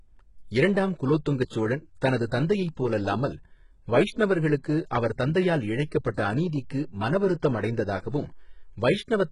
இரண்டாம் குலோத்துங்கச் சோழன், தனது தந்தையைப் போலல்லாமல், வைஷ்ணவர்களுக்கு அவர் தந்தையால் இழைக்கப்பட்ட அநீதிக்கு மனவருத்தம் அடைந்ததாகவும், வைஷ்ணவத்தை